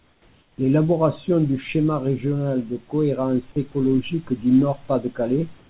L’élaboration du schéma régional de cohérence écologique du Nord-Pas-de-Calais